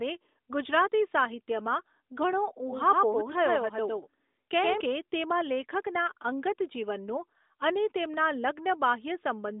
ગુજરાતી સાહિત્યમાં ઘણો ઊહાપોહ થયો હતો કેમ કે તેમાં લેખકના અંગતજીવનનું અને તેમના લગ્નબાહ્ય